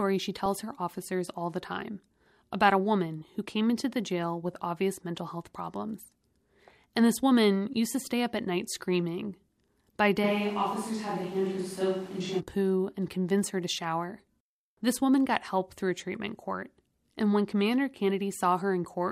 story she tells her officers all the time about a woman who came into the jail with obvious mental health problems. And this woman used to stay up at night screaming. By day, officers had to hand her soap and shampoo and convince her to shower. This woman got help through a treatment court, and when Commander Kennedy saw her in court